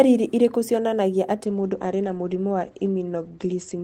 ndariri irĩkũ cionanagia atĩ mũndũ arĩ na mũrimũ wa Iminoglycinuria?